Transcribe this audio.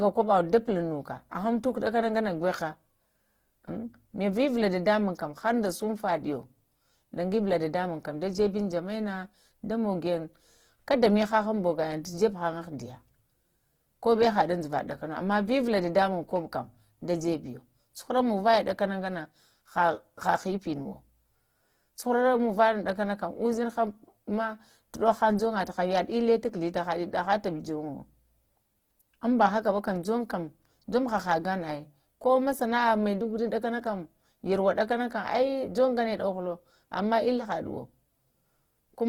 kobaha da ŋulunuka agha mutuku ɗakana ŋgana ghaha vivula dadamuŋm kam har da shumfaɗiyo laŋgibwa dadamuŋm kam da yebiyo dan jammana da mogoyin, kada mihahaŋ ŋbogayin jebe haŋga əhdiya koɓə haduwo uŋyuvaɗu ɗakəna amma vavala dadamuŋm kobo kam da yebeyo cuhara maŋvana ɗakana ŋgana ha hipanuwo, cuhuralo maŋvana ɗakanakam ushinha ɗakanama djuŋga tahaŋ ta duhahaŋ, yaɗa əelə ta kughata hayi ɗahatabu djuŋwo umba haka ba kam djuŋgo haha gana əi ko ma sana'a maiduguri ɗakanakam, yarwo ɗakana kam əi djuŋga gana duhahaŋ əkli haduwa kuma